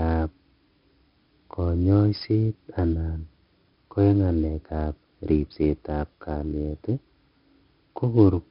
konyoiset anan ko en ngalekab ripsetab kaliet ii kokor